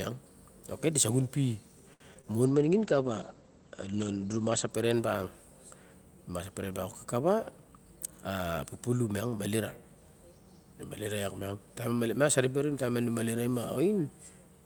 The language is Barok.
miang ok di sa xun pi. Man manixing kava. A du ra mas peren bang mas peren bang o kakawa a pupulu miang malira, malira iak miang. Taim ma taim ma saribe ravinung taim nu maliraim a ain